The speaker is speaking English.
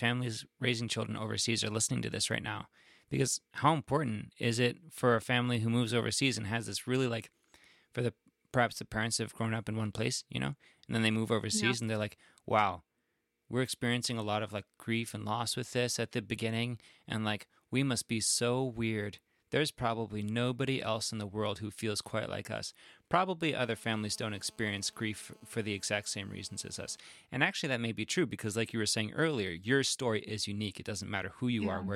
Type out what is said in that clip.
families raising children overseas are listening to this right now. Because how important is it for a family who moves overseas and has this really like for the perhaps the parents have grown up in one place, you know, and then they move overseas yeah. and they're like, wow, we're experiencing a lot of like grief and loss with this at the beginning. And like, we must be so weird there's probably nobody else in the world who feels quite like us. Probably other families don't experience grief for the exact same reasons as us. And actually, that may be true because, like you were saying earlier, your story is unique. It doesn't matter who you yeah. are, where